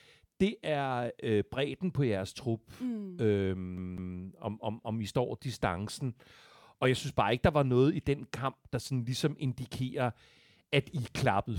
det er øh, bredden på jeres trup, mm. øhm, om, om, om I står distancen. Og jeg synes bare ikke, der var noget i den kamp, der sådan ligesom indikerer, at I klappede